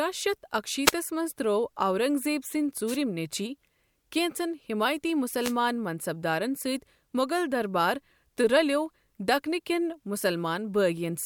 شتھ اکشیتس منز ترٚوو اورنگ زیب سندۍ ژوُرِمۍ نیچِوِ کینژن حیمٲیتی مُسلمان منصبدارن سۭتۍ موٚغل دربار تہٕ رلیوٚ دکن کین مُسلمان بٲغِین